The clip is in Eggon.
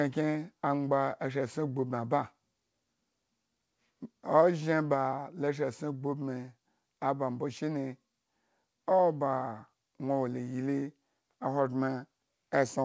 kyen angba ashri esson gbubmi aba mbo shine, owa ba nwo wola iyli ahogbren esson